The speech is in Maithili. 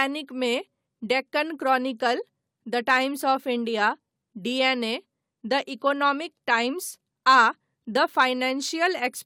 दैनिकमे Deccan Chronicle, the Times of India, DNA, the Economic Times, आ द फाइनेंशियल एक्सप्रेस